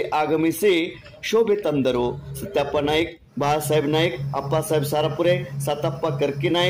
ಆಗಮಿಸಿ ಶೋಭೆ ತಂದರು ಸತ್ಯಪ್ಪ ನಾಯ್ಕ್ ನಾಯ್ಕ ಅಪ್ಪ ಸಾಹೇಬ್ ಸಾರಪುರೆ ಸತಪ್ಪ ನಾಯಕ್